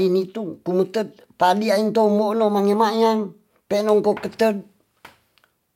nitu kumetet padi ain tom bondo mange mayan penon po keten